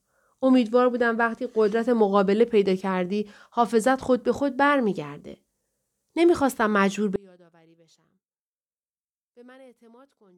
امیدوار بودم وقتی قدرت مقابله پیدا کردی حافظت خود به خود برمیگرده. نمیخواستم مجبور به یادآوری بشم. به من اعتماد کن